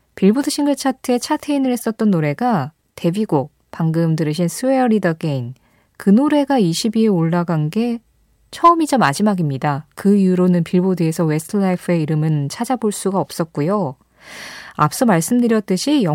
빌보드 싱글 차트에 차트인을 했었던 노래가 데뷔곡 방금 들으신 스웨어리더 게인 그 노래가 20위에 올라간 게 처음이자 마지막입니다. 그 이후로는 빌보드에서 웨스트라이프의 이름은 찾아볼 수가 없었고요. 앞서 말씀드렸듯이